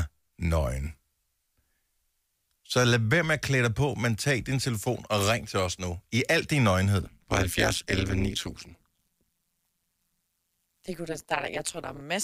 nøgen. Så lad være med at klæde dig på, men tag din telefon og ring til os nu. I al din nøgenhed på 70 11 9000. Det kunne da starte. Jeg tror, der er masser